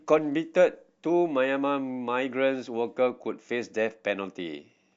convicted two Myanmar migrants worker could face death penalty